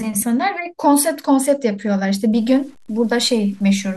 insanlar ve konsept konsept yapıyorlar. İşte bir gün burada şey meşhurdur.